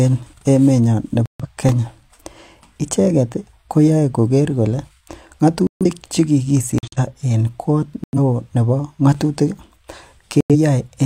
en emenyon nebo kenya icheget koyoe koger kole ng'atutik chekikisirto en koot neo nebo ng'atutik ii nekiyoen